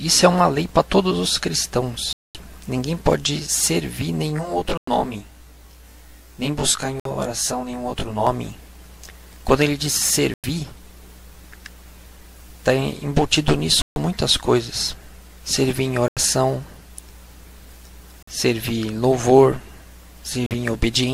isso é uma lei para todos os cristãos. Ninguém pode servir nenhum outro nome, nem buscar em oração nenhum outro nome. Quando ele diz servir, está embutido nisso muitas coisas. Servir em oração, servir em louvor, servir em obediência,